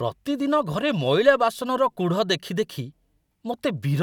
ପ୍ରତିଦିନ ଘରେ ମଇଳା ବାସନର କୁଢ଼ ଦେଖି ଦେଖି ମୋତେ